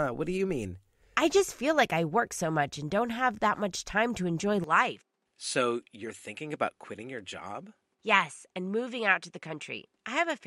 what do you mean? I just feel like I work so much and don't have that much time to enjoy life. So, you're thinking about quitting your job? Yes, and moving out to the country. I have a